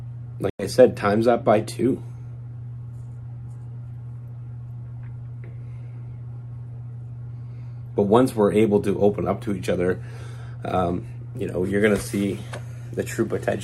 like said, time's up by two. once we're able to open up to each other, um, you know, you're going to see the true potential